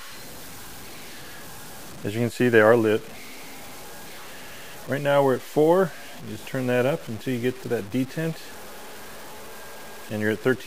As you can see, they are lit. Right now we're at 4. You just turn that up until you get to that detent and you're at